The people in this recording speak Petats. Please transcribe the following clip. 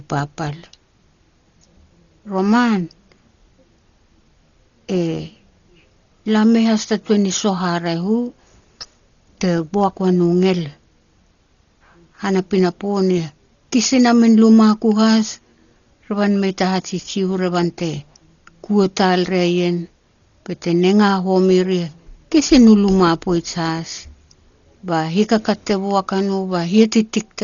papal. Roman e lam mei has ta tuan ni soh haraeh u te boak wano ngel hana pinapo ni kisin na min luma ku has. Revan mei ta hajiji u revan te kua tal ria ien, bete nenga homir ri kisin u luma poij has, ba hikakat te boak a no ba hititik te